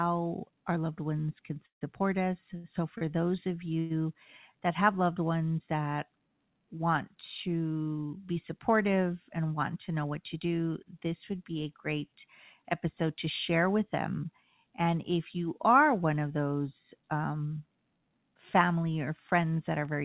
how our loved ones can support us. So, for those of you that have loved ones that want to be supportive and want to know what to do, this would be a great episode to share with them. And if you are one of those um, family or friends that are very